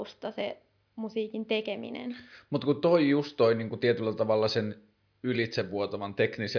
se musiikin tekeminen. Mutta kun toi just toi niin kun tietyllä tavalla sen ylitsevuotavan teknisen